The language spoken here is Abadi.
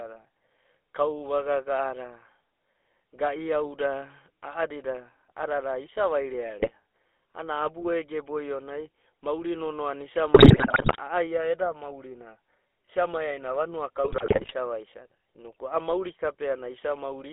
dada, gaga’a dada. Gaiau da a’adadada isa vaireare a’anana abu ege boia nai maurina nonoana is mauri aina a’a ia da eda mauri isa maiaina vawa da kaudada, is vaisa da noku a’a mauri kapea nai isa mauri